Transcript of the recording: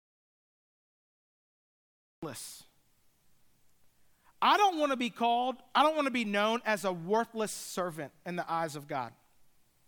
worthless. I don't want to be called, I don't want to be known as a worthless servant in the eyes of God.